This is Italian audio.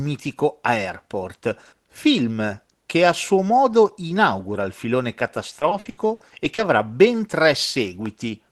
mitico Airport. Film che a suo modo inaugura il filone catastrofico e che avrà ben tre seguiti